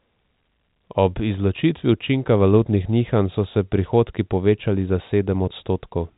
Ob izločitvi učinka valutnih nihanj so se prihodki povečali za sedem odstotkov.